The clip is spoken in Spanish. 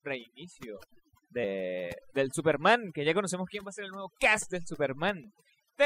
reinicio de, del Superman, que ya conocemos quién va a ser el nuevo cast del Superman,